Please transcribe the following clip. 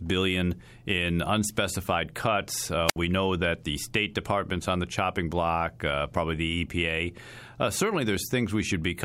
billion in unspecified cuts. Uh, we know that the State Department's on the chopping block, uh, probably the EPA. Uh, certainly, there's things we should be